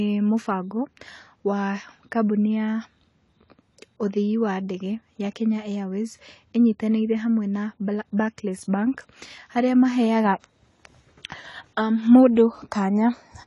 mũbango wa kambuni ya ũthii wa ndege ya Kenya Airways ĩnyitanĩire hamwe na Barclays Bank harĩa maheaga mũndũ kanya